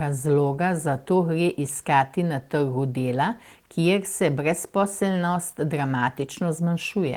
razloga za to gre iskati na trgu dela, kjer se brezposelnost dramatično zmanjšuje.